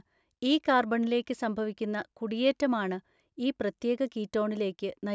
ഈ കാർബണിലേക്ക് സംഭവിക്കുന്ന കുടിയേറ്റമാണ് ഈ പ്രത്യേക കീറ്റോണിലേക്ക്